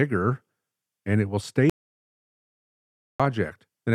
bigger and it will stay project. The next